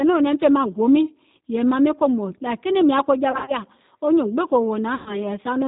nɔŋ wò naim fè maŋ go miiŋ nȧȧŋ kinɛiŋ mìŋ yaȧ jawa yaȧ, wo nyùùŋ kòò wòo nȧaŋ yɛ̀ì sanò